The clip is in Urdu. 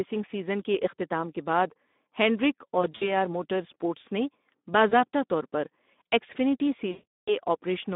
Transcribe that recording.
ریسنگ سیزن کے اختتام کے بعد، ہینڈرک اور جے آر موٹراسپورٹس نے باضابطہ طور پر ایکس فنیتی سیریز آپریشنوں